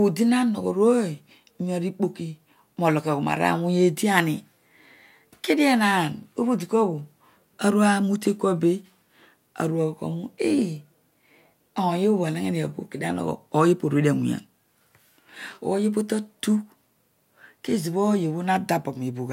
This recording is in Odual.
odi ha hogho rooy mari kpoki molokoghiora ariwiin eedi ami kedio enaan oditua obho aru amute kuabe aruagho kua eeti! Ouyobho bho areghe mi apu kedio amogha ooy opobho oruedio awian ooy opo tadua ke zobho ooy opobho ha dabo mebrugh